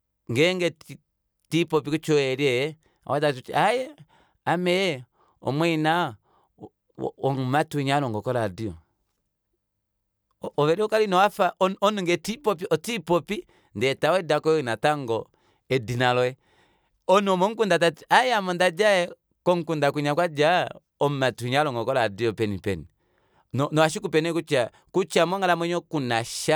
Ngeenge tiipopi kutya oye lyelye otati kutya aaye ame omumwaina womumati winya halongo koradio oovene ukale inohafa omunhu ngee tiipopi otiipopi ndee tawedako yoo natango edina loye omunhu womomukunda tati aaye ame ondadja komukunda kwinya kwadja omumati winya halongo koradio penipeni nohashikupe neekutya kutya monghalamwenyo kunasha